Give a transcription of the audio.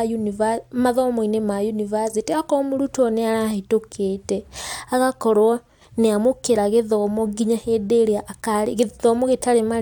mathomo-inĩ ma university okorwo mũrutwo nĩ arahĩtũkĩte, agakorwo nĩ amũkĩra gĩthomo nginya hĩndĩ ĩrĩa akarĩ gĩthomo gĩtarĩ